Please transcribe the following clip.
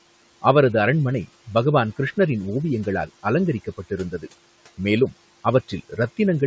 அவரது அரண்மனை பகவான் கிருஷ்ணரின் ஓவியங்களால் அலங்கரிக்கப்பட்டிருந்தது, மேலும் அவற்றில் ரத்தினங்கள்